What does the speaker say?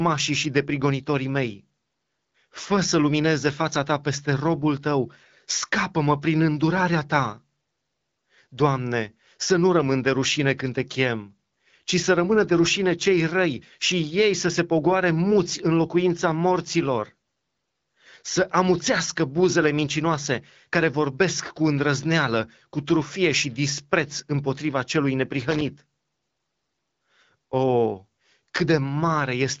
și de prigonitorii mei. Fă să lumineze fața Ta peste robul Tău, scapă-mă prin îndurarea Ta. Doamne, să nu rămân de rușine când te chem, ci să rămână de rușine cei răi și ei să se pogoare muți în locuința morților, să amuțească buzele mincinoase care vorbesc cu îndrăzneală, cu trufie și dispreț împotriva celui neprihănit. O, cât de mare este